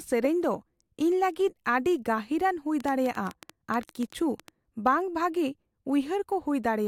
ᱥᱮᱨᱮᱧ ᱫᱚ ᱤᱧ ᱞᱟᱹᱜᱤᱫ ᱟᱹᱰᱤ ᱜᱟᱹᱦᱤᱨᱟᱱ ᱦᱩᱭ ᱫᱟᱲᱮᱭᱟᱜᱼᱟ ᱟᱨ ᱠᱤᱪᱷᱩ ᱵᱟᱝ ᱵᱷᱟᱜᱮ ᱩᱭᱦᱟᱹᱨᱠᱚ ᱦᱩᱭ